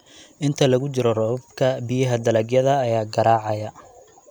Inta lagu jiro roobabka, biyaha dalagyada ayaa garaacaya.